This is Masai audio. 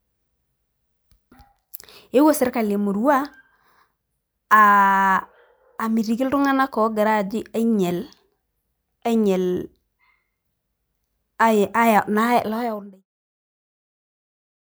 Eewou serkali emurua aa amitiki iltung'anak oogira aajo ainyel aiyel ai ai na looyau indaiki nitu